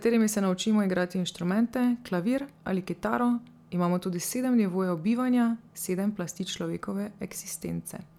katerimi se naučimo igrati inštrumente, klavir ali kitaro, imamo tudi sedem nivojev bivanja, sedem plasti človekove eksistence.